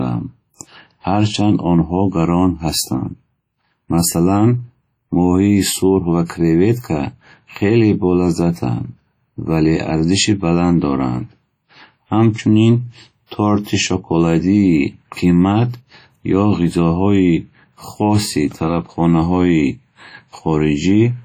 ҳарчанд онҳо гарон ҳастанд. Масалан, моҳии сурх ва креветка хеле болаззатанд, вале арзиши баланд доранд. Ҳамчунин торти шоколадии қиммат ё ғизоҳои хоси тарабхонаҳои хориҷӣ